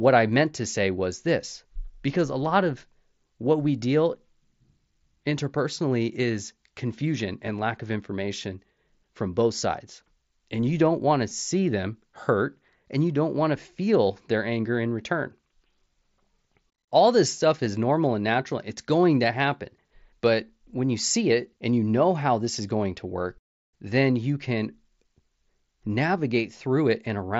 What I meant to say was this because a lot of what we deal interpersonally is confusion and lack of information from both sides. And you don't want to see them hurt and you don't want to feel their anger in return. All this stuff is normal and natural. It's going to happen. But when you see it and you know how this is going to work, then you can navigate through it and around